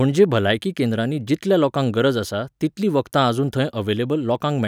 म्हणजे भलायकी केंद्रांनी जितल्या लोकांक गरज आसा तितलीं वखदां आजून थंय अवेलेबल, लोकांक